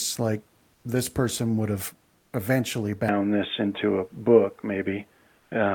like this person would have eventually bound this into a book maybe um, because